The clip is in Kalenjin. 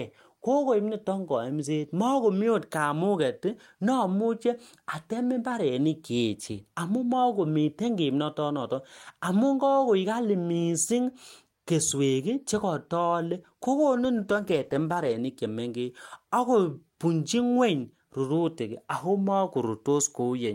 kokoib niton kayemset kotkomii okot kamuget amuche atem imbarenik cheyechen amun makomi kimnatet noton amun kakoi Kali mising keswek chekatayale kokonu ketem imbaret chemengechen akobunchi ngweny rururtik akomarurtos Kou yelenyalundoi